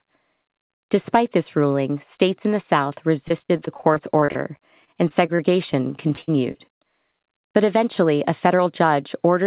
Despite this ruling, states in the South resisted the court's order, and segregation continued. But eventually, a federal judge ordered